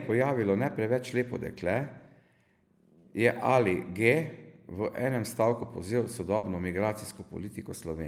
pojavilo ne preveč lepo dekle, je Ali G v enem stavku povzel sodobno migracijsko politiko Slovenije.